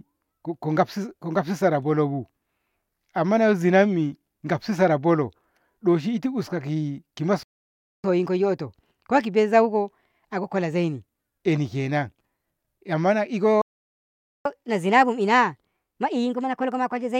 ko gafsi- ko gafsi sara bolobu amma naso zinammi gafsi sara bolo doshi itu uska ki masoyinko yoto ko ki bai zauko ago kola zaini ehniyye kenan amma na iko so zina bina maiyinko mana kolko